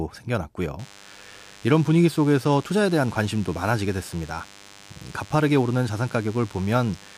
생겨났고요. 이런 분위기 속에서 투자에 대한 관심도 많아지게 됐습니다. 음, 가파르게 오르는 자산 가격을 보면